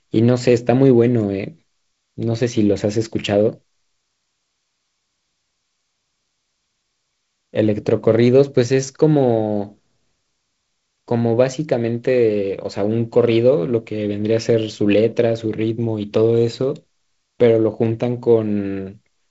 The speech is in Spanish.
y no sé, está muy bueno, ¿eh? No sé si los has escuchado. Electrocorridos, pues es como, como básicamente, o sea, un corrido, lo que vendría a ser su letra, su ritmo y todo eso, pero lo juntan con